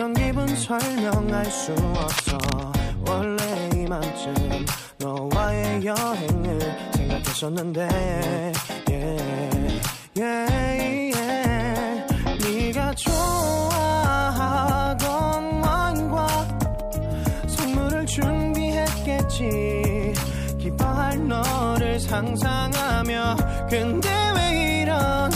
기분 설명할 수 없어 원래 이맘쯤 너와의 여행을 생각했었는데 yeah. 예. 너를 상상하며 근데 왜 이런